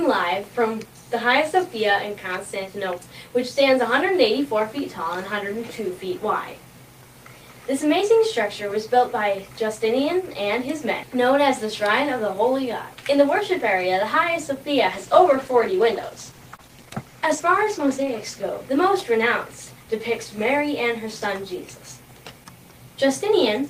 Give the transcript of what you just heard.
live from the Hagia Sophia in Constantinople, which stands 184 feet tall and 102 feet wide. This amazing structure was built by Justinian and his men, known as the Shrine of the Holy God. In the worship area, the Hagia Sophia has over 40 windows. As far as mosaics go, the most renowned depicts Mary and her son Jesus. Justinian,